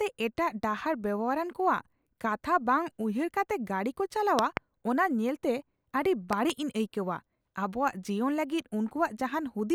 ᱮᱴᱟᱜ ᱰᱟᱦᱟᱨ ᱵᱮᱣᱦᱟᱨᱟᱱ ᱠᱚᱣᱟᱜ ᱠᱟᱛᱷᱟ ᱵᱟᱝ ᱩᱭᱦᱟᱹᱨ ᱠᱟᱛᱮ ᱜᱟᱹᱰᱤ ᱠᱚ ᱪᱟᱞᱟᱣᱟ ᱚᱱᱟ ᱧᱮᱞᱛᱮ ᱟᱹᱰᱤ ᱵᱟᱹᱲᱤᱡ ᱤᱧ ᱟᱹᱭᱠᱟᱹᱜᱼᱟ ᱾ ᱟᱵᱚᱣᱟᱜ ᱡᱤᱭᱚᱱ ᱞᱟᱹᱜᱤᱫ ᱩᱱᱠᱩᱣᱟᱜ ᱡᱟᱦᱟᱱ ᱦᱩᱫᱤᱥ